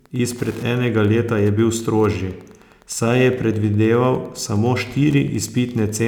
izpred enega leta je bil strožji, saj je predvideval samo štiri izpitne